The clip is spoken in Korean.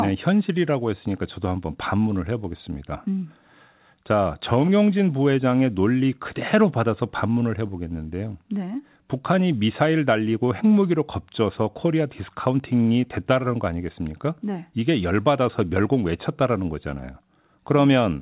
네, 현실이라고 했으니까 저도 한번 반문을 해보겠습니다. 음. 자, 정용진 부회장의 논리 그대로 받아서 반문을 해보겠는데요. 네. 북한이 미사일 날리고 핵무기로 겁져서 코리아 디스카운팅이 됐다라는 거 아니겠습니까? 네. 이게 열받아서 멸공 외쳤다라는 거잖아요. 그러면